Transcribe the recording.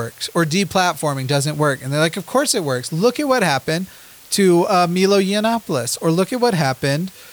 works, or deplatforming doesn't work, and they're like, of course it works. Look at what happened to uh, Milo Yiannopoulos, or look at what happened